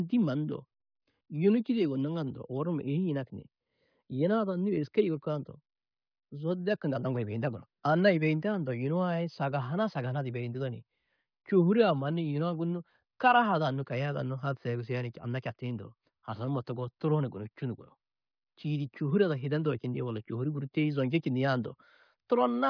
ndî mannu ndo yunu čîde yugonnó ŋadu owor numa êĩ yinak ni yuna ada nû êske yugurkã ndo zo dekindu anna yibeyinda gunú, anna yibendã ndo yunu a sagahuna sagahana du yibeyundudo ni čôhure-ã mannu yina guru karaha ada nû kaya ada nû hadisa yogusia ni anna čatĩ ndo asar numa toguhoo turo ni gunú čû ni gunú čîidi čôhure ada hidendudo čindĩ walla čôhuri guru teî zonji čindiã ndo turonna